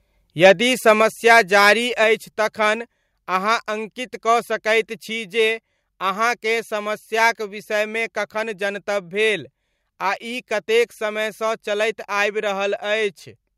यदि समस्या जारी अछि तखन अहाँ अङ्कित कऽ सकैत छी जे अहाँकेँ समस्याक विषयमे कखन जनतब भेल आ ई कतेक समयसँ चलैत आबि रहल अछि।